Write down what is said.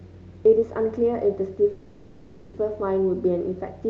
it is unclear if the stiffer fine would be an effective